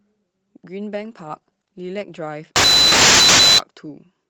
Greenbank Park Lilac Drive and Kaki Bukit Techpark two